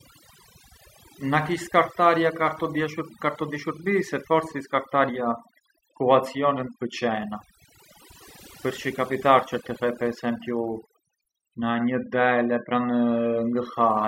e kur jarrën primavera ë